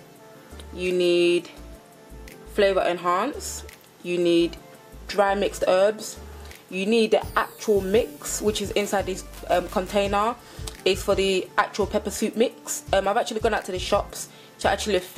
You need flavor enhance. You need dry mixed herbs. You need the actual mix, which is inside this um, container. It's for the actual pepper soup mix. Um, I've actually gone out to the shops to actually